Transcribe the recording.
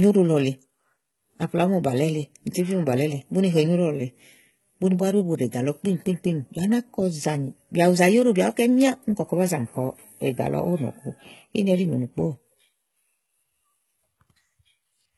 Nyo óɖo lɔ lèe aplawú mò bàlɛ́ le, céví mò bàlɛ le búni ne nyo óɖo lɔ lèe. Búni búá ɛɖí bù ɖe ègà lɔ kpíìm kpíìm bìà bú ná kɔ ùzànì bìà bù zàyi óɖò bìà bùú kɛ míá únì kɔ̀ɔkɔ bá za mì kɔ ègà lɔ ówò Nɔ̀ku. kíni ɛɖí nyòo ìnùkpoówò